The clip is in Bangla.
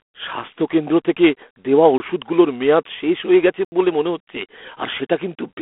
স্বাস্থ্য কেন্দ্র থেকে দেওয়া ওষুধগুলোর মেয়াদ শেষ হয়ে গেছে বলে মনে হচ্ছে আর সেটা কিন্তু